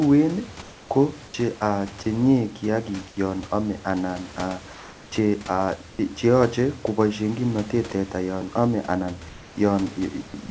cheuen ko chenyee kiagik yon ame anan che aa cheyoche koboisien kimnatet teta yon ame anan yon